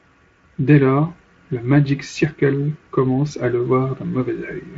Dès lors, le Magic Circle commence à le voir d'un mauvais œil.